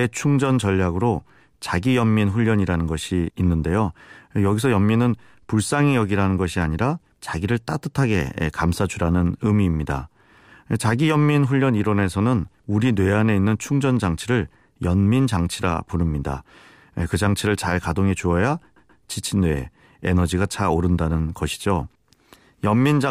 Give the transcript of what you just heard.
충전 전략으로 자기 연민 훈련이라는 것이 있는데요. 여기서 연민은 불쌍히 여기라는 것이 아니라 자기를 따뜻하게 감싸주라는 의미입니다. 자기 연민 훈련 이론에서는 우리 뇌 안에 있는 충전 장치를 연민 장치라 부릅니다. 예, 그 장치를 잘 가동해 주어야 지친 뇌에 에너지가 차오른다는 것이죠. 연민